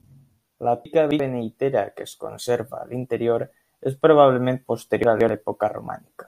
La pica beneitera que es conserva a l'interior és, probablement posterior a l'època romànica.